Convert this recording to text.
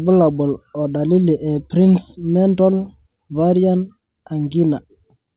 irbulabol o dalili e Prinzmental's variant angina?